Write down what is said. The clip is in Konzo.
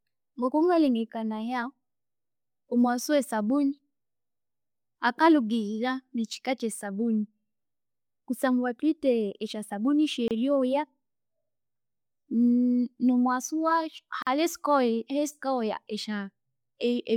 Ngokungalhengekanaya omuwasu wesabuni akalhungirira nikyikakyi esabuni kusangwa thuwithe esyasabuni esyeryoya nemu wasuwayu halhi esikawoya esikawoya